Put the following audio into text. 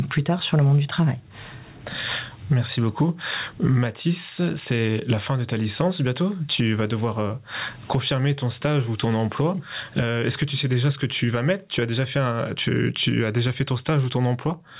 plus tard sur le monde du travail. Merci beaucoup. Mathis, c'est la fin de ta licence bientôt. Tu vas devoir euh, confirmer ton stage ou ton emploi. Euh, est-ce que tu sais déjà ce que tu vas mettre tu as, déjà fait un, tu, as déjà fait ton stage ou ton emploi